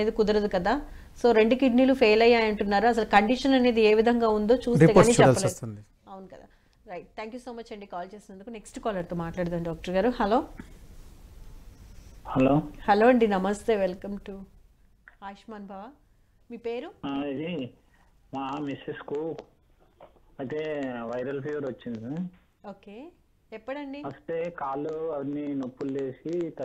అనేది కుదరదు కదా సో రెండు కిడ్నీలు ఫెయిల్ అయ్యాయి అంటున్నారు అసలు కండిషన్ అనేది ఏ విధంగా ఉందో చూస్తే చెప్పలేదు అవును కదా right thank you so much అండి కాల్ చేసినందుకు నెక్స్ట్ కాలర్తో మాట్లాడదాం డాక్టర్ గారు హలో హలో హలో అండి నమస్తే వెల్కమ్ టు ఆయుష్మాన్ బావ మీ పేరు ఇది మా మిస్సెస్ కు అయితే వైరల్ ఫీవర్ వచ్చింది ఓకే ఎప్పుడండి వస్తే కాళ్ళు అన్ని నొప్పులు లేసి